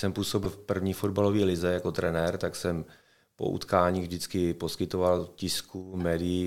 jsem působil v první fotbalové lize jako trenér, tak jsem po utkáních vždycky poskytoval tisku, médiím